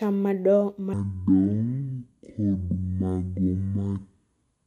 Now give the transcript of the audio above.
cham madong kod mago